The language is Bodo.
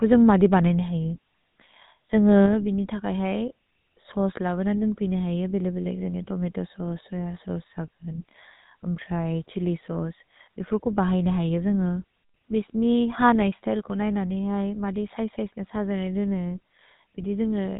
जेन्ग् मदि बनेन् है। जेन्ग् बिनि थक है सोस् ल। भेन देन् पिनि है। भिल-बिल जेन्ग् तोमतो सौचे, सोय सौचे, सगन्, अम्त्रय्, छिलि सौचे। भिफुर्को बहैन् है जेन्ग्। भिस्नि हनै स्त्य्ले को नैन नि है। मदि सैस्-सैस् न सजनै देन। भिदि जेन्ग्